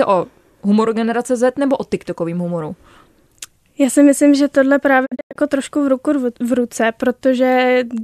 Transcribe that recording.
o humoru generace Z nebo o TikTokovém humoru? Já si myslím, že tohle právě jde jako trošku v ruku v ruce, protože